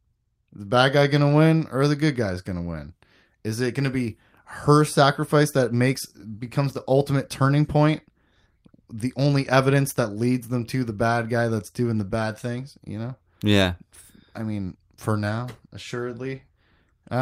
The bad guy going to win or the good guy's going to win? Is it going to be her sacrifice that makes becomes the ultimate turning point? The only evidence that leads them to the bad guy that's doing the bad things, you know? Yeah. I mean, for now, assuredly. I